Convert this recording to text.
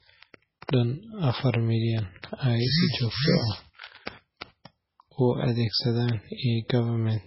dhan afar milyan ay si joogto ah u adeegsanayaan eGovernment,